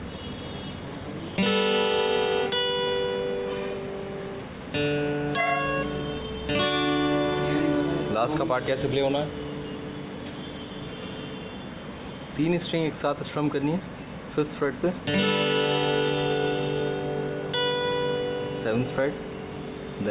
last का part कैसे play होना है तीन स्ट्रिंग एक साथ स्ट्रम करनी है फिफ्थ फ्रेट पे सेवन्थ फ्रेट